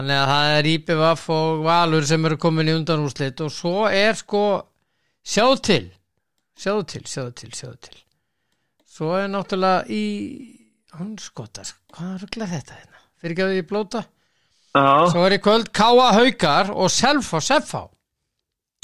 þannig að það er Íbjöfaf og Valur sem eru komin í undanúslit og svo er sko sjáðu til sjáðu til, sjáðu til, sjáðu til svo er náttúrulega í hann skotar, hvað er þetta hérna fyrir ekki að við blóta Já. Svo er í kvöld K.A. Haukar og Selfa Seffa.